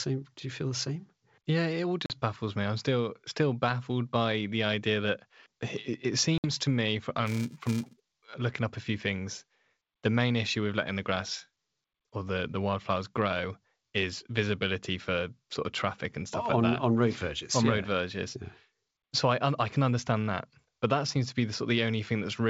same? Do you feel the same? Yeah, it all just baffles me. I'm still still baffled by the idea that it seems to me from um, from looking up a few things, the main issue with letting the grass or the the wildflowers grow is visibility for sort of traffic and stuff oh, like on, that on road verges. On yeah. road verges. Yeah. So I I can understand that, but that seems to be the sort of the only thing that's